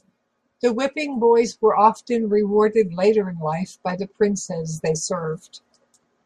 The whipping boys were often rewarded later in life by the princes they served.